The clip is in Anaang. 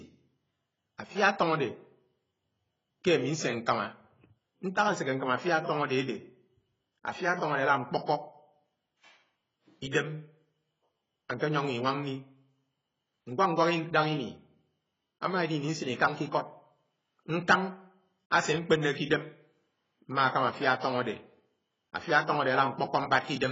afia àfóng adé ke ami ñse ñkámá, ñtók aseke nkáma afia àfóng ade-ade afia atóng alá ñkpọ́kọ́ idém añke nyōngo inwáng ñli, ñwák ñwák idahé ini amá adé ini nsin lkañg ké ikọd ñkang asé ñkpènè kidem mmé kámá àfia àtóng adé àlankpọkọ mbád ki-idem.